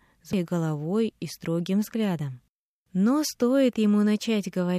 с головой и строгим взглядом. Но стоит ему начать говорить